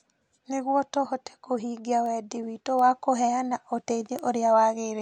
nĩguo tũhote kũhingia wendi witũ wa kũheana ũteithio ũrĩa wagĩrĩire.